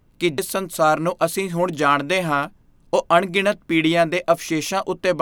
ਕਿ ਸੰਸਾਰ ਨੂੰ ਅਸੀਂ ਹੁਣ ਜਾਣਦੇ ਹਾਂ ਉਹ ਅਣਗਿਣਤ ਪੀੜ੍ਹੀਆਂ ਦੇ ਅਵਸ਼ੇਸ਼ਾਂ ਉੱਤੇ